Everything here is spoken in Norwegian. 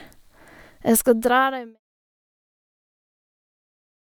Jeg skal dra dem med på lange, lange fjellturer.